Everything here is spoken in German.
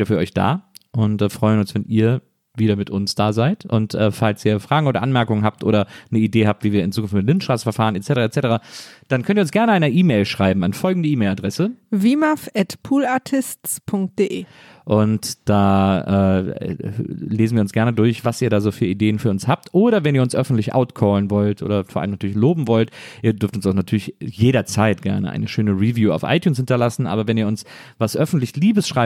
für euch da und äh, freuen uns, wenn ihr wieder mit uns da seid. Und äh, falls ihr Fragen oder Anmerkungen habt oder eine Idee habt, wie wir in Zukunft mit Lindstraße verfahren, etc., etc., dann könnt ihr uns gerne eine E-Mail schreiben an folgende E-Mail-Adresse. wimaf.poolartists.de Und da äh, lesen wir uns gerne durch, was ihr da so für Ideen für uns habt. Oder wenn ihr uns öffentlich outcallen wollt oder vor allem natürlich loben wollt, ihr dürft uns auch natürlich jederzeit gerne eine schöne Review auf iTunes hinterlassen. Aber wenn ihr uns was öffentlich Liebes schreiben